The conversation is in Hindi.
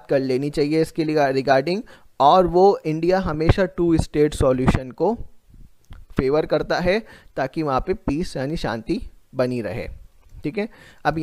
कर लेनी चाहिए इसके लिए रिगार्डिंग और वो इंडिया हमेशा टू स्टेट सॉल्यूशन को फेवर करता है ताकि वहाँ पे पीस यानी शांति बनी रहे ठीक है अब